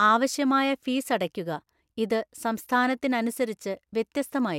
ആവശ്യമായ ഫീസ് അടയ്ക്കുക ഇത് സംസ്ഥാനത്തിനനുസരിച്ച് വ്യത്യസ്തമായിരിക്കും.